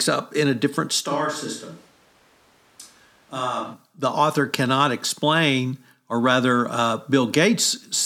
up in a different star system. Um, the author cannot explain, or rather, uh, Bill Gates